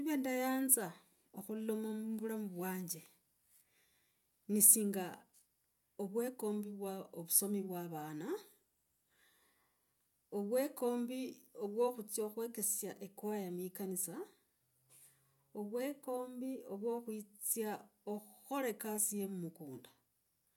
vya ndayanza akhulalama muvulamu vwanje ni singa ovwekambi vwa ovusomi vwa avana. Ovwekambi vwa khutsia khwekesia echoir mukanisa, ovwekwambi vwa khutsia khukhala ekasi ya mukunda.